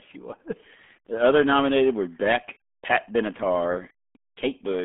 she was. The other nominated were Beck, Pat Benatar, Kate Bush,